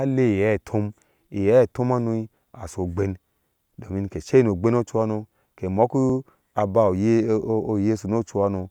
lei ihe atom ihe atom anoi asogben domin kesyir noogben no cuha no ke moku aba oye-ooyesu no cuha no